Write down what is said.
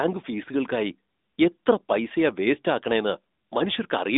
bank ഫീസുകൾക്കായി എത്ര പൈസയാ വേസ്റ്റ് ആക്കണേന്ന് മനുഷ്യർക്ക് അറിയില്ല..